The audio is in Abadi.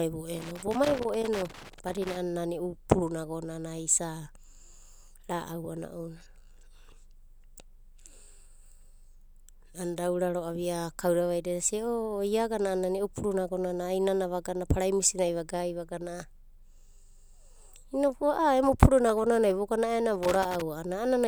vo'eno. Vomai vo'eno badina i'inana nana e'u pururna agonana isa ra'au ana ounanai. Nana da aura ro'ava ia kauda vaida edasia o # iagana a'anana nana e'u puruna agonana nana vagana paraimisinai vagai vagana inokai a'a emu puruna agonanai voga a'aenanai vora'au a'ananai